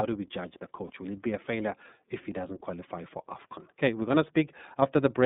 do we judge the coach? Will it be a failure if he doesn't qualify for AFCON? Okay, we're going to speak after the break